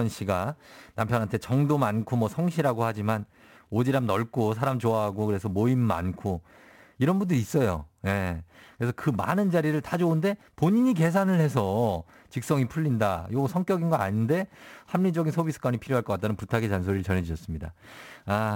씨가 남편한테 정도 많고 뭐 성실하고 하지만 오지랖 넓고 사람 좋아하고 그래서 모임 많고 이런 분도 있어요. 예. 그래서 그 많은 자리를 다 좋은데 본인이 계산을 해서 직성이 풀린다. 요거 성격인 거 아닌데 합리적인 소비 습관이 필요할 것 같다는 부탁의 잔소리를 전해주셨습니다. 아,